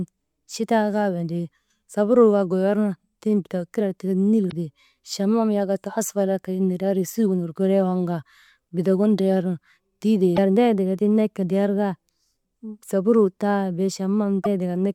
chitaa kaa windrii, saburuu kaa tiŋ goyernu tiŋ bitagu kirak tika nil tiitee ti, chamam yak has asfar yak kay neri suugin wurkuuree waŋkaa bitak gin ndriyarnu tiitee jardien tika ti ne kindriyar kaa saburuu taa, bee chamam jardien tika ne